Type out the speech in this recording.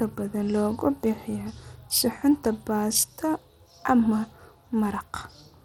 badan lagu bixiyaa suxuunta baasto ama maraqa.